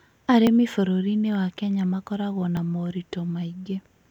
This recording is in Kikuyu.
Arĩmi bũrũri-inĩ wa Kenya makoragwo na moritũ maingĩ.